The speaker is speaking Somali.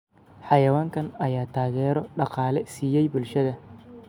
Xayawaankan ayaa taageero dhaqaale siiya bulshada.